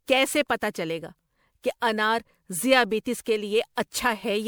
کیسے پتہ چلے گا کہ انار ذیابیطس کے لیے اچھا ہے یا